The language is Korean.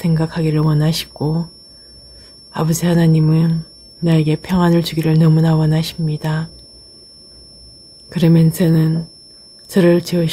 생각하기를 원하시고 아버지 하나님은 나에게 평안을 주기를 너무나 원하십니다. 그러면서는 저를